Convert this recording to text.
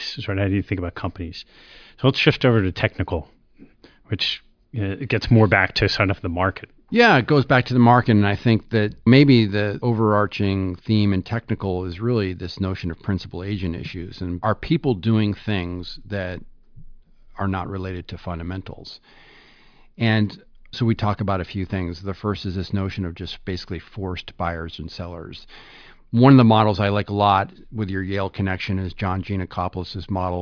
Sort of how do you think about companies? So let's shift over to technical, which you know, gets more back to sort of the market. Yeah, it goes back to the market. And I think that maybe the overarching theme in technical is really this notion of principal agent issues. And are people doing things that are not related to fundamentals? And so we talk about a few things. The first is this notion of just basically forced buyers and sellers one of the models I like a lot with your Yale connection is John Geanakoplos' model